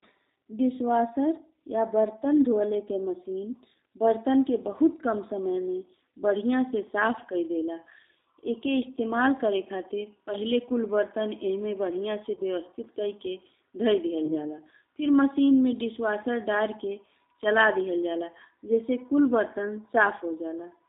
Dishwasher या बर्तन धोअले के मशीन बर्तन के बहुत कम समय में बढ़िया से साफ कइ देला। एके इस्तेमाल करे खातिर पहिले कुल बर्तन एमे बढ़िया से व्यवस्थित कइ के धइ दिहल जाला। फिर मशीन में डिशवॉशर डारि के चला दिहल जाला जी से कुल बर्तन साफ हो जाला।